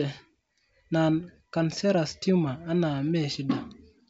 non cancerous tumor anaa mee shida,